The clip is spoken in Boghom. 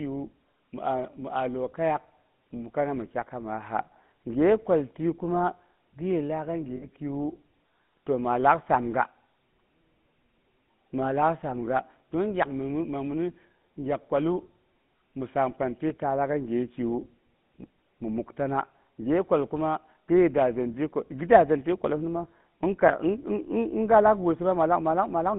mi a lyoi kaiyaak mi muktana mi takta maaha, gye kwal tiwu kuma tiye laak mam gyekiwu to ma laak saamga, don gyak məi mɨnu, gyak kwalu mi saam pangu ta laak man gyekiwu mi muktina gye kwa kuma gi da zindi kwallosin ma, in gɨlaak gwisi min laak